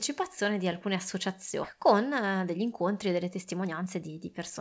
partecipazione di alcune associazioni con eh, degli incontri e delle testimonianze di, di